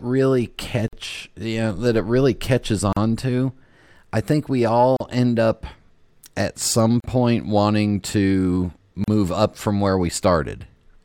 really catch, you know, that it really catches on to, I think we all end up at some point wanting to move up from where we started.